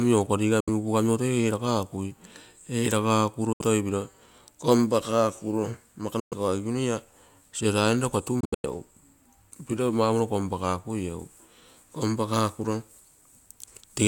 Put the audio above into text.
or korigami, upugami ogo toi eragakui. eragakuro toi piro konpakakuro mma ako pai aguguine ia siotainolo kotu moi, piro maumoro kompakakuio egu, kompakakuro tege